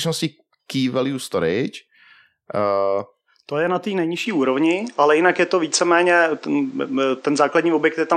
skutečnosti key value storage. Uh, to je na té nejnižší úrovni, ale jinak je to víceméně, ten, ten základní objekt je tam